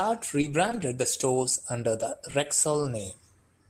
Dart rebranded the stores under the Rexall name.